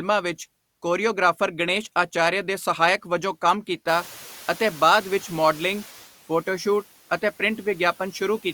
ਫਿਲਮਾਂ ਵਿੱਚ ਕੋਰੀਓਗ੍ਰਾਫਰ ਗਣੇਸ਼ ਆਚਾਰੀਆ ਦੇ ਸਹਾਇਕ ਵਜੋਂ ਕੰਮ ਕੀਤਾ ਅਤੇ ਬਾਅਦ ਵਿੱਚ ਮਾਡਲਿੰਗ, ਫੋਟੋਸ਼ੂਟ ਅਤੇ ਪ੍ਰਿੰਟ ਵਿਗਿਆਪਨ ਸ਼ੁਰੂ